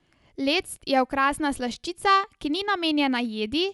Lect je okrasna slaščica, ki ni namenjena jedi,